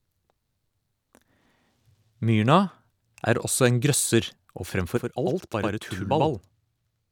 Myrna er også en grøsser, og fremfor alt bare tullball.